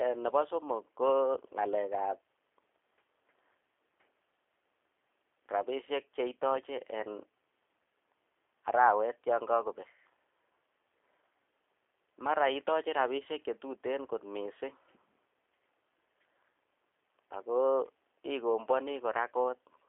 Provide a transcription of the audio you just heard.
eeh nebo somok ko ng'alekab rabishek cheitoche en arawet yoon kakobek, mara itoche rabishek chetuten kot mising ak ko ikombwoni kora koot